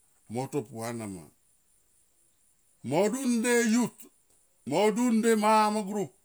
mo to puana ma, mo dun de yut, mo dun de mama group